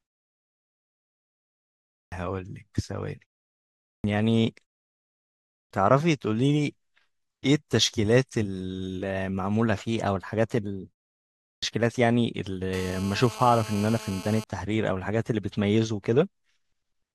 هقول لك ثواني يعني تعرفي تقولي لي ايه التشكيلات المعمولة فيه او الحاجات ال- التشكيلات يعني اللي لما اشوفها اعرف ان انا في ميدان التحرير او الحاجات اللي بتميزه كده